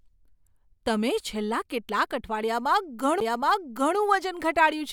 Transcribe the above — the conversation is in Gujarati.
તમે છેલ્લા કેટલાક અઠવાડિયામાં ઘણું વજન ઘટાડ્યું